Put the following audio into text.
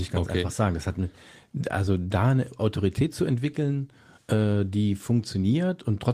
ich ganz okay. einfach sagen. Das hat mit, also da eine Autorität zu entwickeln, äh, die funktioniert und